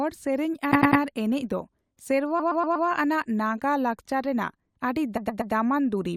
ᱦᱚᱲ ᱥᱮᱨᱮᱧ ᱟᱨ ᱮᱱᱮᱡ ᱫᱚ ᱥᱮᱨᱣᱟ ᱟᱱᱟᱜ ᱱᱟᱜᱟ ᱞᱟᱠᱪᱟᱨ ᱨᱮᱱᱟᱜ ᱟᱹᱰᱤ ᱫᱟᱢᱟᱱ ᱫᱩᱨᱤᱵ